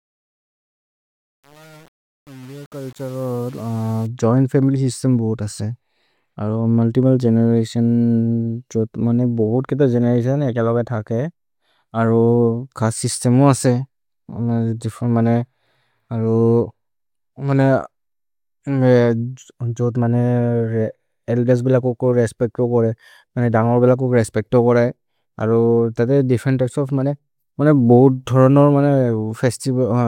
अमर् Indian culture joint family system बहुत् असे। मुल्तिप्ले गेनेरतिओन्, बोहोत् कित गेनेरतिओन् एक् अलग थके। अरो खस् स्य्स्तेमु असे। एल्देर्स् बिल कोको रेस्पेच्त् को कोरे। दमर् बिल कोको रेस्पेच्त् को कोरे। अरो तते दिफ्फेरेन्त् त्य्पेस् ओफ् मने। भोहोत् धरन् और्